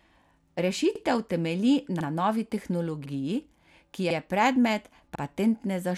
Rešitev temelji na novi tehnologiji, ki je predmet patentne